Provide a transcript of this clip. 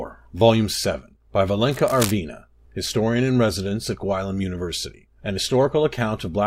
Volume 7, by Valenka Arvina, historian in residence at Gwylim University, an historical account of